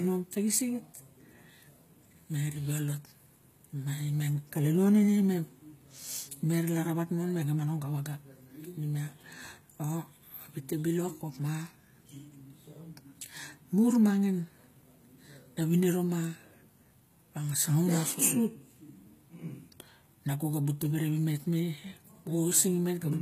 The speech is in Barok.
taxis sixit, me ribe olot. Me imem kalaluonin imem, met a laravat mon mega monong kavaga, ine miang o avite bilok op ma, muru mangin ana viniro ma a sangaun a susut, nago na ga bu tibe ravimet me, xa oxising imet ga bu